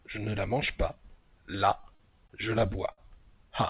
je ne la mange pas ! là ! je la bois ! ah